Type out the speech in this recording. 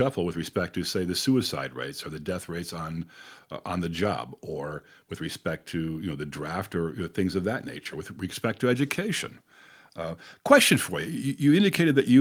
shuffle with respect to, say, the suicide rates or the death rates on uh, on the job, or with respect to you know the draft or you know, things of that nature. With respect to education, uh, question for you. you: You indicated that you've